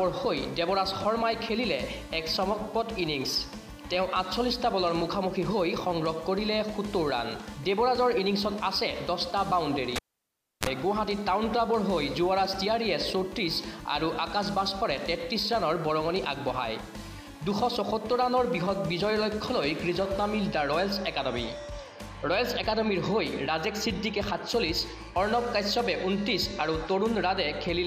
হৈ দেৱৰাজ শৰ্মাই খেলিলে এক চমকপদ ইনিংছ তেওঁ আঠচল্লিছটা বলৰ মুখামুখি হৈ সংগ্ৰহ কৰিলে সত্তৰ ৰাণ দেৱৰাজৰ ইনিংছত আছে দহটা বাউণ্ডেৰী গুৱাহাটী টাউন ক্লাবৰ হৈ যুৱৰাজ তিয়াৰীয়ে চৌত্ৰিছ আৰু আকাশ বাস্কৰে তেত্ৰিছ ৰাণৰ বৰঙণি আগবঢ়ায় দুশ চৌসত্তৰ ৰাণৰ বৃহৎ বিজয় লক্ষ্য লৈ ক্ৰিজত নামিল দ্য ৰয়েলছ একাডেমী ৰয়েলছ একাডেমীৰ হৈ ৰাজেক ছিদ্দিকে সাতচল্লিছ অৰ্ণৱ কাশ্যপে ঊনত্ৰিছ আৰু তৰুণ ৰাদে খেলিলে